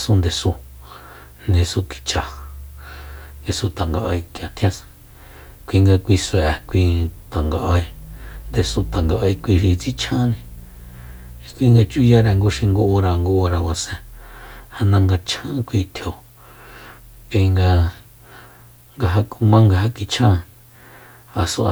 ndesu ndesu kicha ndesu tanga'ae kuinga kui sue'e kui tanga'ae ndesu tanga'ae kui xi tsichjanni kui nga chuyare ngu ura ngu ura basen janda nga chjan kui tjio kuinga nga ja kuma nga ja kichjan asuasu